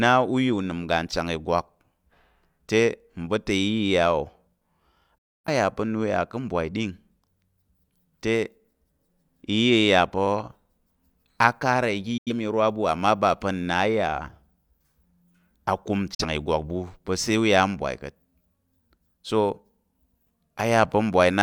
na u yà unəm uga nchang ìgwak, te nva̱ ta iya i ya wo a yà pa̱ na u yà ká̱ mbwai ɗin, te iya i yà pa̱ akara oga iya̱m ro á ɓu amma ba pa̱ nna a yà akum nchang ìgwak ɓu pa̱ sai u yà ká̱ mbwai ka̱t so a yà pa̱ mbwai nna